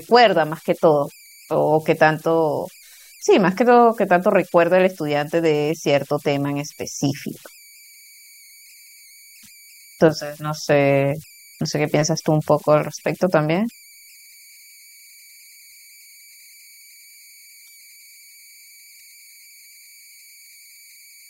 recuerda más que todo, o qué tanto, sí, más que todo, qué tanto recuerda el estudiante de cierto tema en específico. Entonces, no sé, no sé qué piensas tú un poco al respecto también.